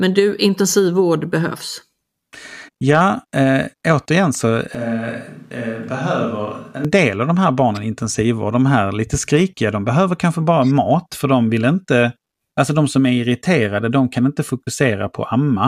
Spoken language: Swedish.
Men du, intensivvård behövs. Ja, eh, återigen så eh, eh, behöver en del av de här barnen intensivvård. De här lite skrikiga, de behöver kanske bara mat för de vill inte... Alltså de som är irriterade, de kan inte fokusera på amma.